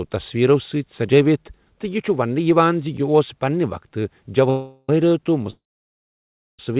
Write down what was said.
تصویٖرو سۭتۍ سَجٲوتھ تہٕ یہ چھ ونٛنہٕ یوان زِ یہِ اوس پنٛنہِ وقتہٕ جوٲہِرو تہٕ مصوِری